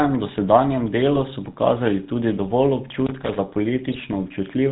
dosedanjem delu so pokazali tudi dovolj občutka za politično občutljivost